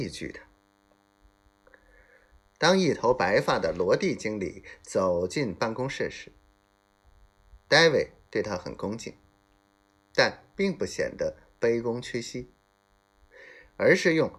惧他。当一头白发的罗蒂经理走进办公室时，戴维对他很恭敬，但并不显得卑躬屈膝，而是用